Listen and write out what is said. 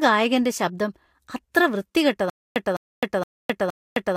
ഗായകന്‍റെ ശബ്‌ദം അത്ര വൃത്തികെട്ടതാണ്.